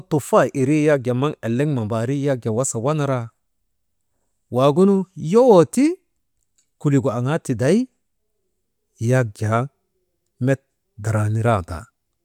tufa iri yak jaa maŋ eleŋ mambari yak jaa wasa wanara wagunu yowoo ti kuligu aŋaa tiday yak jaa met daraa nirandaa,